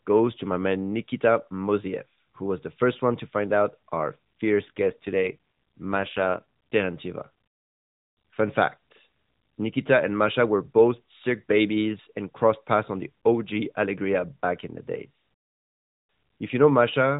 goes to my man Nikita Moziev, who was the first one to find out our fierce guest today, Masha Terentieva. Fun fact Nikita and Masha were both Cirque babies and crossed paths on the OG Alegria back in the days. If you know Masha,